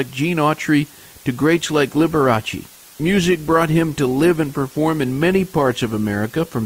like Gene Autry to greats like Liberace. Music brought him to live and perform in many parts of America, from